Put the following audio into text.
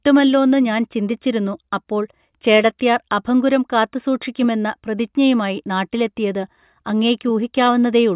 കിട്ടുമല്ലോന്ന് ഞാൻചിന്തിച്ചിരുന്നു അപ്പോൾ ചേടത്ത്യാർ അഭംഗുരം കാത്തുസൂക്ഷിക്കുമെന്ന പ്രതിജ്ഞയുമായി നാട്ടിലെത്തിയത് അങ്ങേയ്ക്കൂഹിക്കാവുന്നതേയുള്ളൂ